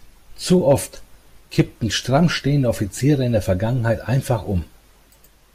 Zu oft kippten stramm stehende Offiziere in der Vergangenheit einfach um.